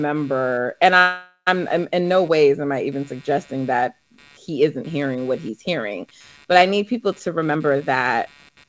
remember, and I'm, I'm in no ways am I even suggesting that he isn't hearing what he's hearing, but I need people to remember that